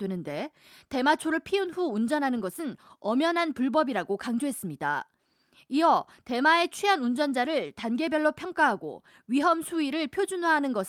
되는데 대마초를 피운 후 운전하는 것은 엄연한 불법이라고 강조했습니다. 이어 대마에 취한 운전자를 단계별로 평가하고 위험 수위를 표준화하는